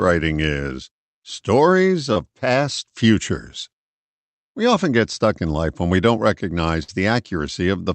writing is Stories of Past Futures. We often get stuck in life when we don't recognize the accuracy of the